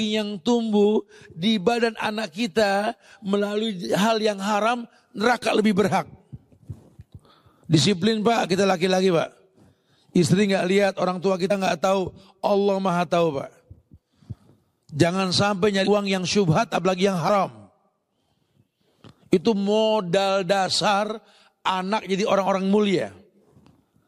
yang tumbuh di badan anak kita melalui hal yang haram, neraka lebih berhak. Disiplin pak, kita laki-laki pak. Istri nggak lihat, orang tua kita nggak tahu. Allah maha tahu pak. Jangan sampai nyari uang yang syubhat apalagi yang haram. Itu modal dasar anak jadi orang-orang mulia.